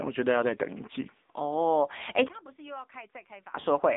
我觉得要再等一季。哦，哎，他不是又要开再开法说会